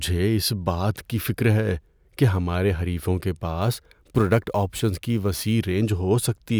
مجھے اس بات کی فکر ہے کہ ہمارے حریفوں کے پاس پروڈکٹ آپشنز کی وسیع رینج ہو سکتی